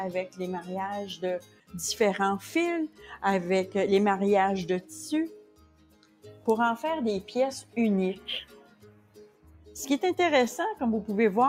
avec les mariages de différents fils, avec les mariages de tissus, pour en faire des pièces uniques. Ce qui est intéressant, comme vous pouvez voir,